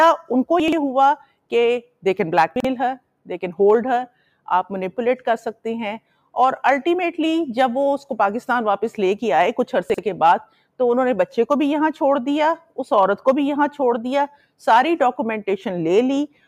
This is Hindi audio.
उनको ये हुआ कि देखें ब्लैक ब्लैकमेल है देखें होल्ड है आप मनीपुलेट कर सकते हैं और अल्टीमेटली जब वो उसको पाकिस्तान वापस ले के आए कुछ अरसे के बाद तो उन्होंने बच्चे को भी यहाँ छोड़ दिया उस औरत को भी यहाँ छोड़ दिया सारी डॉक्यूमेंटेशन ले ली